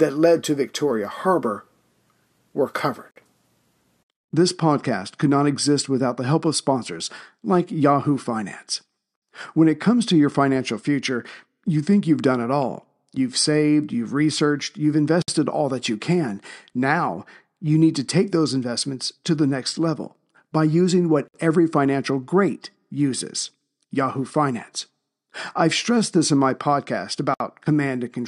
that led to Victoria Harbor were covered. This podcast could not exist without the help of sponsors like Yahoo Finance. When it comes to your financial future, you think you've done it all. You've saved, you've researched, you've invested all that you can. Now, you need to take those investments to the next level by using what every financial great uses Yahoo Finance. I've stressed this in my podcast about command and